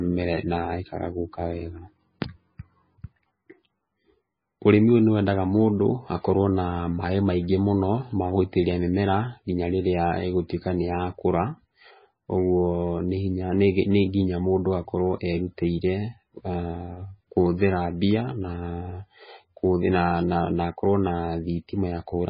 na ĩkaga gũka wega. Ũrĩmi ũyũ nĩ wendaga mũndũ akorwo na maĩ maingĩ mũno ma gũitĩriria mĩmera nginya rĩrĩa yatuĩka nĩ yakũra. Ũguo nĩ nginya mũndũ akorwo erutĩire kũhũthĩra mbia na akorwo na thitima ya kũhũra